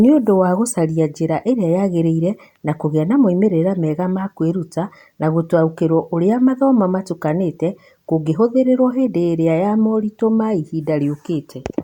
Nĩ ũndũ wa gũcaria njĩra ĩrĩa yagĩrĩire ya kũgĩa na moimĩrira mega ma kwĩruta na gũtaũkĩrũo ũrĩa gũthoma gũtukanĩte kũngĩhũthĩrũo hĩndĩ ya moritũ ma ihinda rĩũkĩte.